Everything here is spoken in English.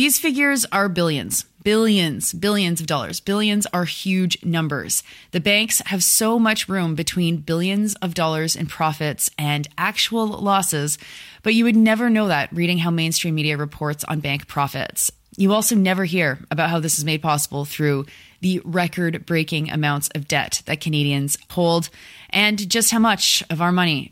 these figures are billions, billions, billions of dollars. Billions are huge numbers. The banks have so much room between billions of dollars in profits and actual losses, but you would never know that reading how mainstream media reports on bank profits. You also never hear about how this is made possible through the record breaking amounts of debt that Canadians hold and just how much of our money